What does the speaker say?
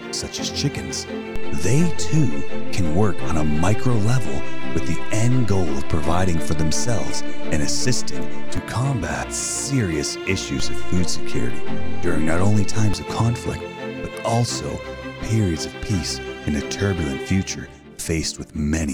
such as chickens, they too can work on a micro level with the end goal of providing for themselves and assisting to combat serious issues of food security during not only times of conflict, but also periods of peace in a turbulent future faced with many